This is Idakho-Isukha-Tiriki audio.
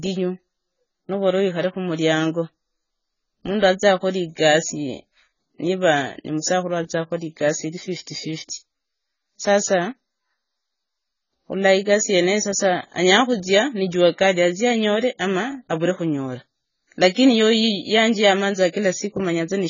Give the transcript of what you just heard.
mandinyu ni uvora uikhare khu muringo mundu aziza khora igasi niva ni musakhuru azira khora igasi iri foft fift sasa igasi yeneyi ni jua kali anyara khuzia azi anyore ama avure khunyora lakini yanje ya manzia kila siku manyoza ni